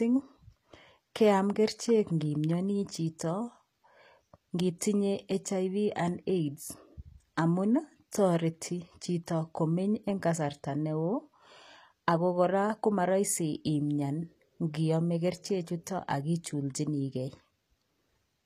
keyam kerchenkn imnyani Chito ngitinye HIV and AIDS amun tareti Chito kemy en kasarta neoub akokoraa komarahisi imyan niyame kerchek chuton akichulchinigei